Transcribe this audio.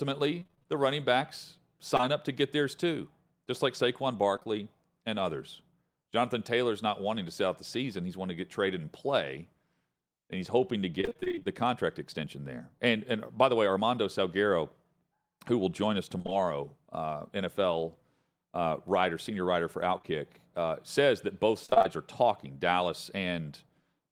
ultimately, the running backs sign up to get theirs too, just like Saquon Barkley and others. Jonathan Taylor's not wanting to sell out the season. He's wanting to get traded and play, and he's hoping to get the, the contract extension there. And, and by the way, Armando Salguero, who will join us tomorrow, uh, NFL uh, writer, senior writer for Outkick, uh, says that both sides are talking, Dallas and